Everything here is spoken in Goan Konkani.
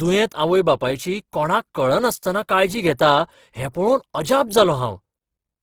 दुयेंत आवय बापायची कोणाक कळनासतना काळजी घेता हें पळोवन अजाप जालों हांव.